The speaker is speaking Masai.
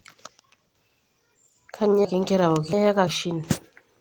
kanyioo eyakaki inkera okishin?